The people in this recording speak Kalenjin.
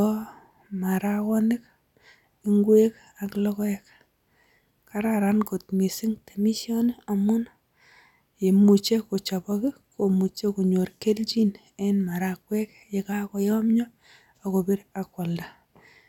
marakonik ngwek ak logoek. Kararan kot mising temishoni amun, ye imuch kochobok komuche konyor kelchin en marakwek ye kagoyomyo ak kobir ak koalda.